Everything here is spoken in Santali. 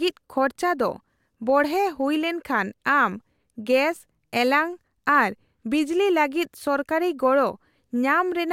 ᱠᱷᱚᱨᱪᱟ ᱫᱚ ᱵᱚᱲᱦᱮ ᱦᱩᱭ ᱞᱮᱱᱠᱷᱟᱱ ᱟᱢ ᱜᱮᱥ/ᱮᱞᱟᱝ ᱟᱨ ᱵᱤᱡᱞᱤ ᱞᱟᱹᱜᱤᱫ ᱥᱚᱨᱠᱟᱨᱤ ᱜᱚᱲᱚ ᱧᱟᱢ